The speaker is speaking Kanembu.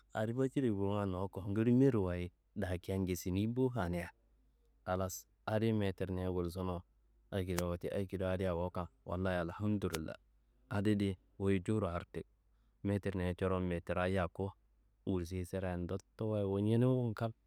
adi faciri bowonga nowoku ngili mearo wayi dakia ngesni bo ania. Halas adi metirniayi gulsuno akedi wote akedi adi awongan Wallayi Alhamdullulayi adidi wuyi jowuro ardik. Metirniayi coron metirá yaku gulsei serea ndotto wayi wu ñenengun kal.